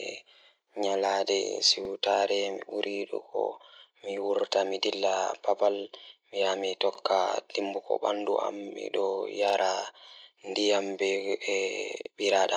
fiyaangu ngal e nder haɓɓe, miɗo waawde njiddaade goɗɗo ngal sabu goɗɗo fiyaangu ngal rewɓe ngal. Mi njiddaade sabu ko fiyaangu ngal njiddaade goɗɗo ngal ngam njangol, ngam fayoore, ko ndiyam ngal ngal.